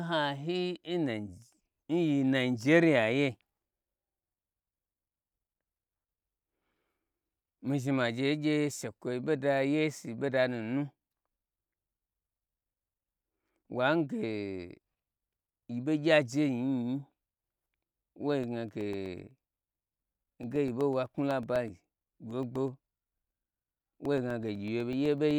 n hayi n yi nijeriyaye mi zhni magye ngye shekwoyi ɓoda yesu ɓodanu nu, wange yi ɓei gyia jeyi nyi yi nyi woi gna ge yi ɓei wo'a knuu nabali gbogbo, woi gnage gyi wyeye ɓeiye